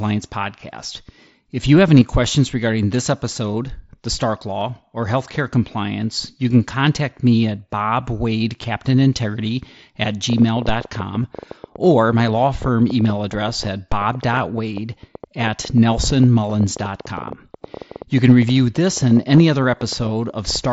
Compliance Podcast. If you have any questions regarding this episode, the Stark Law, or healthcare compliance, you can contact me at bobwadecaptainintegrity at gmail.com or my law firm email address at bob.wade at nelsonmullins.com. You can review this and any other episode of Stark